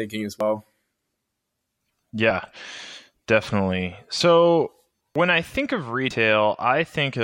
thinking as well. Yeah, definitely. So when I think of retail, I think